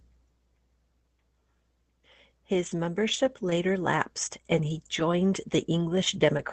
His membership later lapsed and he joined the English